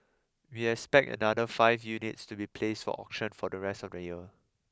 we expect another five units to be placed for auction for the rest of the year